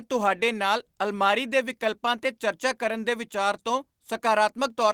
ਤੁਹਾਡੇ ਨਾਲ ਅਲਮਾਰੀ ਦੇ ਵਿਕਲਪਾਂ 'ਤੇ ਚਰਚਾ ਕਰਨ ਦੇ ਵਿਚਾਰ ਤੋਂ ਸਕਾਰਾਤਮਕ ਤੌਰ